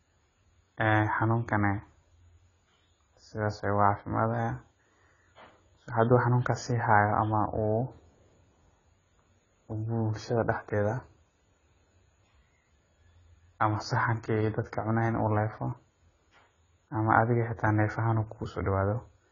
ee xanunkana sithas ayu oga cafimaadi hadii xanunka u sihayo ama u bulshaada daxdedha ama saxanka ee dadka cunayin u lefo ama adhiga xita nef ahan kugu sodawadho